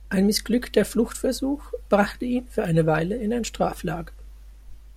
Ein missglückter Fluchtversuch brachte ihn für eine Weile in ein Straflager.